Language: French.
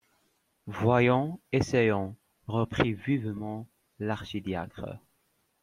Voyons, essayons, reprit vivement l’archidiacre.